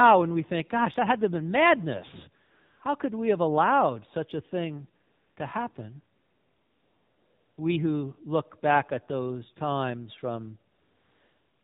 now and we think, gosh, that had to have been madness. How could we have allowed such a thing to happen? We who look back at those times from